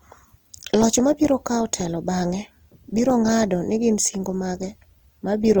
Loch ma biro kawo telo bang’e biro ng’ado ni gin singo mage ma biro